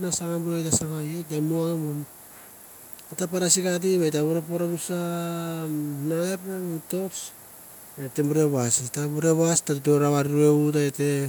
na tsanga ka, imuang mo ita panda sikati ita poro bu torch ate bure vais, ute ra varirie i uta